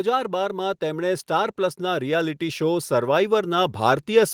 હજાર બારમાં, તેમણે સ્ટાર પ્લસના રિયાલિટી શો 'સર્વાઈવર'ના ભારતીય